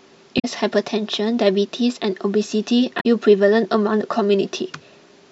as hypertension diabetes and obesity are still prevalent among the community